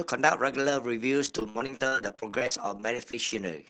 conduct regular reviews to monitor the progress of beneficiary